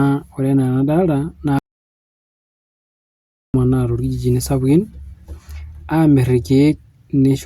ore enaa anadolita naa omaana toolkijiji sapukini aamirr ilkiek